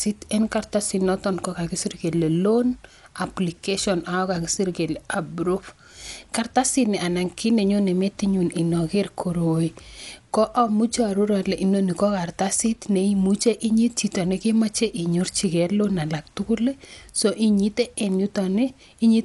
en kartasit noton kokakisir kele [csloan application ako kakisir kele approved kartasitni anan kit nenyone metinyun inoker koroi ko amuche aaror ole inoni ko kartasit neimuche inyit chito nekemoche inyorchigee loan alak tugul ih so inyite en yuton ih inyite